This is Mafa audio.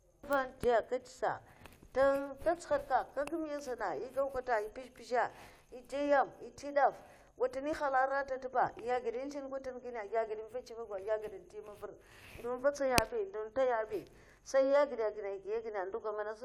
Kuban de aka kadè sa ta dzuhad ka, kagi miya a zana, yè gau kata nyè pizh pizhè eh de yè yam, ai nte daf watani yè hala aranta yè gide zlin gwatan ginne yè ged vèchè vogwa, ye gedn nte mavar ndu vatsya bi ndu ntaya bi sai ye gide gide ai giya gine nduga mana